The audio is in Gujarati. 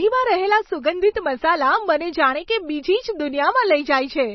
કઢીમાં રહેલા સુગંધિત મસાલા મને જાણે કે બીજી જ દુનિયામાં લઈ જાય છે.